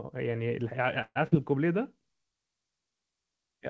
يعني عارف الكوبليه ده